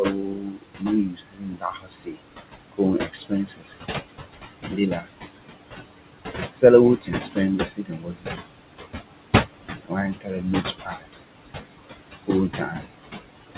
woo mam usiri n lagefɔ se'em koo n expenses de la sɛla woo see ti n gulesɛ biŋɛ. N wan nyaŋɛ tara notepad koo n ta'am